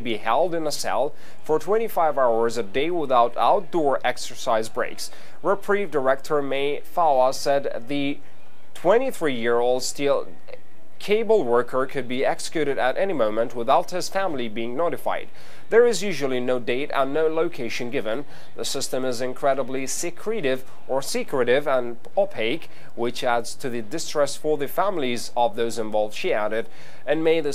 be held in a cell for 25 hours a day without outdoor exercise breaks. Reprieve director Maya Foa said the 23-year-old still cable worker could be executed at any moment without his family being notified. There is usually no date and no location given. The system is incredibly secretive or secretive and opaque, which adds to the distress for the families of those involved, she added. In May, the